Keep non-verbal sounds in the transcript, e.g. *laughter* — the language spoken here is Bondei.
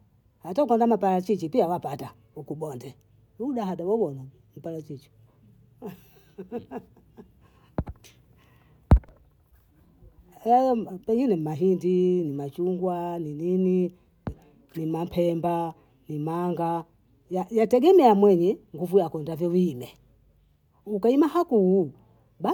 hata ukihanda maparachichi pia wapata huku Bonde, huudada wawona mparachichi *laughs* *noise* pengine mahindi, machungwa, ni nini, ni mapemba, ni manga, yategemea mwenye nguvu yako indavyoviime, ukaime hakuu